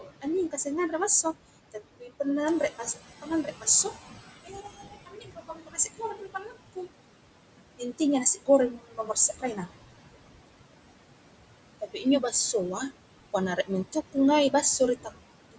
anyengka isse nganre basso, tapi punna anre bas-punna anre basso, aminro pa ku kua nasi goreng ri ballaku, intinya nas goreng nomr sekrek na, tapi injo bassoa punna riek mento ku ngai basso ri tam-di